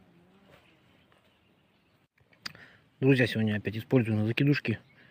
Друзья, сегодня опять использую на закидушке